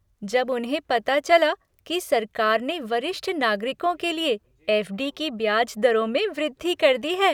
जब उन्हें पता चला कि सरकार ने वरिष्ठ नागरिकों के लिए एफ डी की ब्याज दरों में वृद्धि कर दी है।